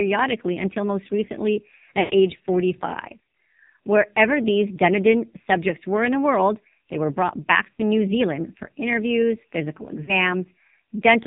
periodically until most recently at age 45. Wherever these Dunedin subjects were in the world, they were brought back New Zealand for interviews, physical exams, dental